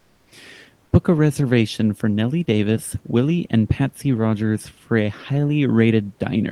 Book a reservation for nellie davis, willie and patsy rogers for a highly rated diner